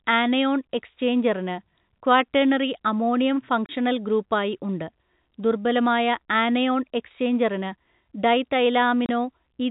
Anion എക്സ്ചേഞ്ചറിന് quaternary ammonium functional ഗ്രൂപ്പായി ഉണ്ട്. ദുർബലമായ ആനയോൺ എക്സ്ചേഞ്ചറിന് ഡൈതൈലാമിനോഇഥൈൽ